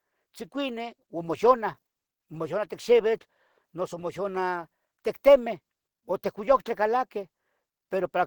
tzicuine o mohyona mohyona tic xivitl, noso. mohyona tec temeh o te goyutli calaque, pero para